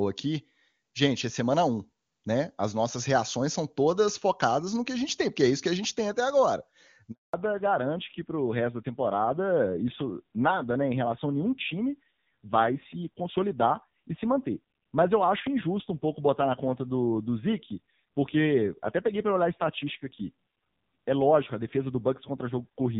aqui. Gente, é semana 1, né? As nossas reações são todas focadas no que a gente tem, porque é isso que a gente tem até agora. Nada garante que pro resto da temporada isso nada, né, em relação a nenhum time vai se consolidar e se manter. Mas eu acho injusto um pouco botar na conta do, do porque até peguei para olhar a estatística aqui. É lógico, a defesa do Bucks contra jogo corrido